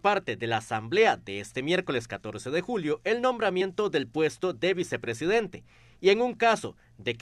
parte de la Asamblea de este miércoles 14 de julio el nombramiento del puesto de vicepresidente. Y en un caso de que